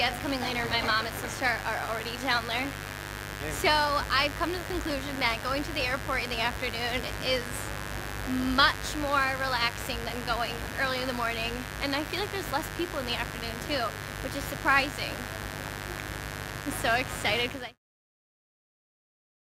dad's coming later. My mom and sister are already down there. So, I've come to the conclusion that going to the airport in the afternoon is much more relaxing than going early in the morning. And I feel like there's less people in the afternoon too, which is surprising. I'm so excited because I think we're going through the like